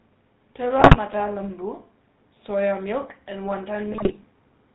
telur mata lembu soya milk and wantan mee